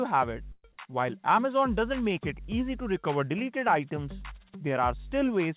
have it. While Amazon doesn't make it easy to recover deleted items, there are still ways